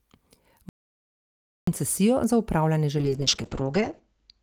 koncesijo za upravljanje železniške proge?